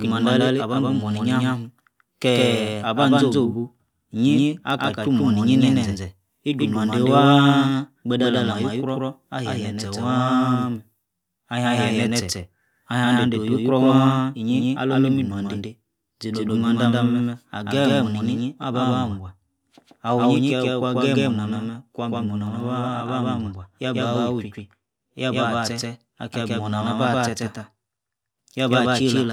jumande aley aba bua muona iyi ahim kie aba zoba iyin aka chu mona iyin neze iju mande wa gbede alama ayor ukro ahie nefie waa mer ahim ahie netie alum adefa oyo-ukoo waa iyi alom iju mand zeno oju mande ageyi mona iyi aba bua afuni ku ageyi mona ame aku abuo mona ame waa aba bua yaba awi-ichui yaba, tie ahie abi mona ame aba tie ta yaba chelah